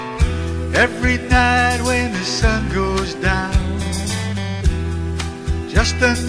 Every night when the sun goes down, just